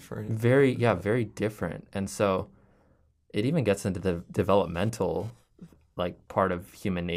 different. Very, yeah, very different. And so, it even gets into the developmental like part of human